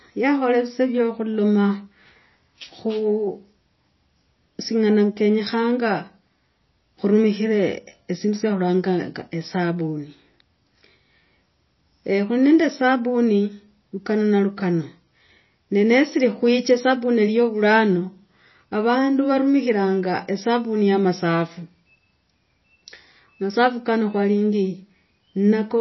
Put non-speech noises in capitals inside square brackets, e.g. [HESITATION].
yakhola visa vyo khulalama khu singana kenya khanga khurumikhire [HESITATION] sindu syakhulanganga esabuni [HESITATION] khuli nende esabuni lukano na lukano na nesiri khuicha sabuni lya vulana, avandu varumikhiranga esabuni ya masafu, masafu kano khwalingi nako,